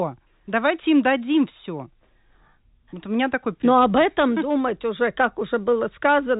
Давайте им дадим все. Вот у меня такой писк. Но об этом думать уже, как уже было сказано,